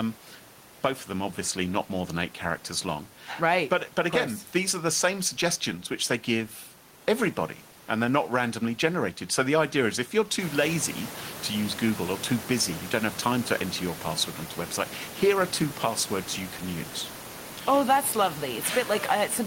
Um, both of them obviously not more than eight characters long. Right. But but again, these are the same suggestions which they give everybody and they're not randomly generated. So the idea is if you're too lazy to use Google or too busy, you don't have time to enter your password onto website, here are two passwords you can use. Oh, that's lovely. It's a bit like uh, it's a